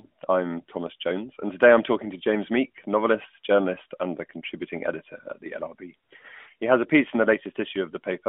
I'm Thomas Jones, and today I'm talking to James Meek, novelist, journalist, and a contributing editor at the LRB. He has a piece in the latest issue of the paper